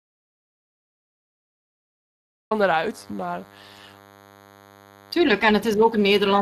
Frankrijk wel naar uit, maar... Tuurlijk, en het is ook Nederland,